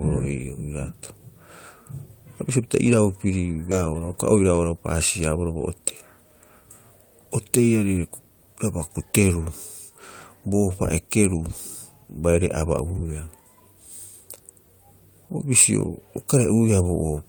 haraboroo ii'oo ii raatao. Ha bisio pita irau piri betekaa'oo ha uka oira oo'ore a o paasi- haaboroo bo otei. O teiarireba kuteruu, bo ohopa ekeruu, baire aba'uiia. O bisio ukare'uia bo ohopa,